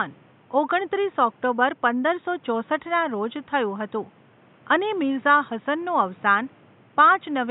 ઓગણત્રીસ ઓક્ટોબર પંદરસો ચોસઠના રોજ થયું હતું અને મિર્ઝા હસનનું અવસાન પાંચ